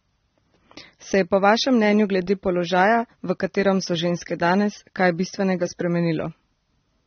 Se je po vašem mnenju glede položaja, v katerem so ženske danes, kaj bistvenega spremenilo?